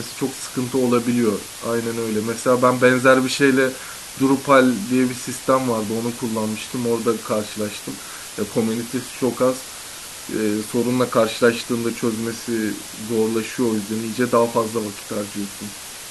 çok sıkıntı olabiliyor. Aynen öyle. Mesela ben benzer bir şeyle Drupal diye bir sistem vardı. Onu kullanmıştım. Orada karşılaştım. Ya komünitesi çok az. Ee, sorunla karşılaştığında çözmesi zorlaşıyor. O yüzden iyice daha fazla vakit harcıyorsun.